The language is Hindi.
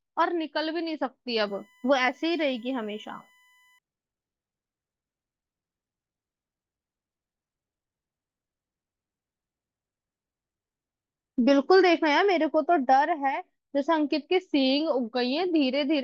और निकल भी नहीं सकती अब वो ऐसे ही रहेगी हमेशा बिल्कुल देखना यार मेरे को तो डर है जैसे अंकित की सींग उग गई है धीरे धीरे